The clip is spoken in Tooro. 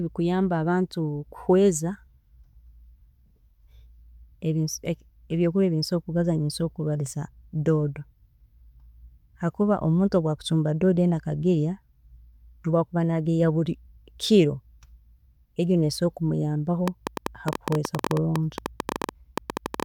ebikuyamba abantu kuhweeza, ebyokurya ebyokurya ebi bisobola kubamu doodo habwokuba omuntu obu akucumba doodo egi akagirya, obu akuba nagirya buri kiro, egi nesobola kumuyambaho ahakuhweza kulungi